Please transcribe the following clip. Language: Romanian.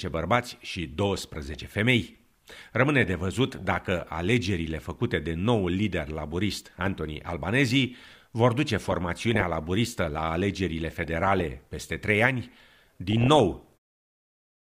bărbați și 12 femei. Rămâne de văzut dacă alegerile făcute de noul lider laborist Anthony Albanezi vor duce formațiunea laboristă la alegerile federale peste trei ani, din nou la agonie,